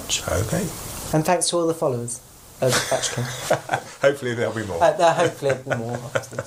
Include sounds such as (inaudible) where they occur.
much. Okay. And thanks to all the followers. (laughs) hopefully there'll be more. Uh, hopefully more.